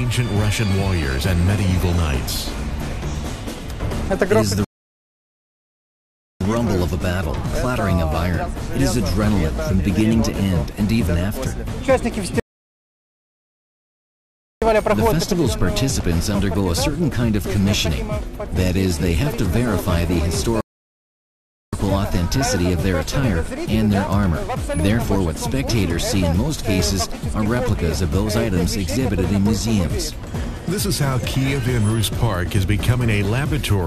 ancient Russian warriors and medieval knights. It is the rumble of a battle, clattering of iron. It is adrenaline from beginning to end and even after. The festival's participants undergo a certain kind of commissioning. That is, they have to verify the historical authenticity of their attire and their armor. Therefore, what spectators see in most cases are replicas of those items exhibited in museums. This is how Kievan Rus Park is becoming a laboratory